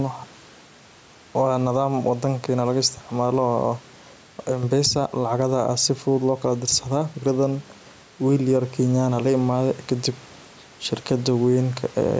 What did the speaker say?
waa nadaam wadaankeena laguu isticmaalo oo aah mpesa lacagaada sii fuduud loo kalaa dirsaado. fikradaan wiil yaar kenyan laa imaade kaadib shirkaada weynka